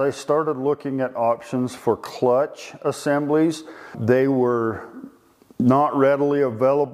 I started looking at options for clutch assemblies, they were not readily available.